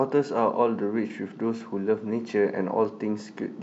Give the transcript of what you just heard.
otters are all the rage with those who love nature and all things cute